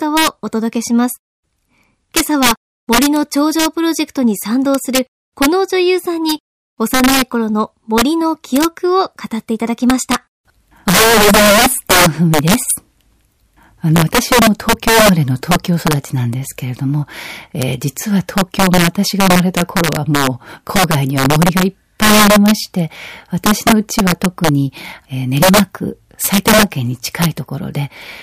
トをお届けします今朝は森の頂上プロジェクトに賛同するこの女優さんに幼い頃の森の記憶を語っていただきましたおはようございますダンフミですあの私はもう東京生まれの東京育ちなんですけれども、えー、実は東京も私が生まれた頃はもう郊外には森がいっぱいぱいありまして私のうちは特に、えー、練馬区埼玉県に近いところで